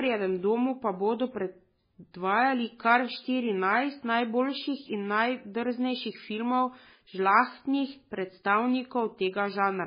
domu pa bodo predvajali kar štirinajst najboljših in najdrznejših filmov, žlahtnih predstavnikov tega žanra.